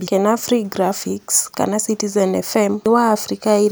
mbica: Kenafri Graphics/Citizen FM wa Abirika ya